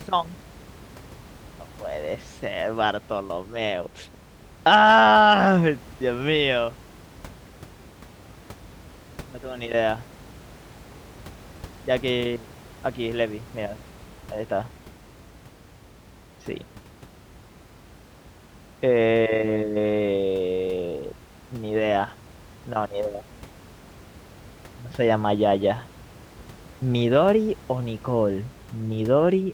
Song. No puede ser, Bartolomeo. ¡Ah! Dios mío. No tengo ni idea. Ya que aquí es Levi. Mira. Ahí está. Sí. Eh, ni idea. No, ni idea. No se llama Yaya. Midori o Nicole. Midori